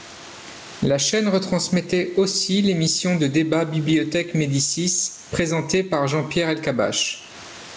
La chaîne retransmettait aussi l'émission de débat Bibliothèque Médicis présentée par Jean-Pierre Elkabbach.